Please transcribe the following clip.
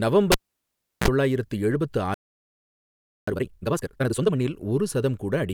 November தொள்ளாயிரத்து எழுபத்து ஆறு வரை கவாஸ்கர் தனது சொந்த மண்ணில் ஒரு சதம் கூட